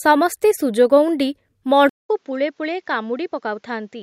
ସମସ୍ତେ ସୁଯୋଗ ଉଣ୍ଡି, ମଢ଼କୁ ପୁଳେ ପୁଳେ କାମୁଡ଼ି ପକାଉଥା’ନ୍ତି ।